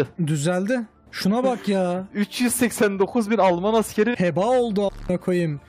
Düzeldi. Şuna bak ya. 389 bin Alman askeri heba oldu a**a koyayım.